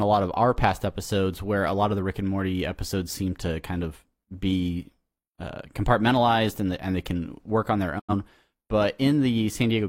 a lot of our past episodes, where a lot of the Rick and Morty episodes seem to kind of be uh, compartmentalized, and the, and they can work on their own. But in the San Diego